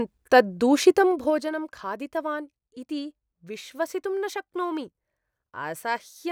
तत् दूषितं भोजनं खादितवान् इति विश्वसितुं न शक्नोमि। असह्यम्!